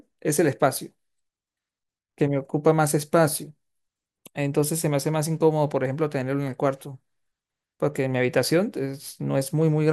es el espacio, que me ocupa más espacio, entonces se me hace más incómodo, por ejemplo, tenerlo en el cuarto. porque mi habitación es- no es muy, muy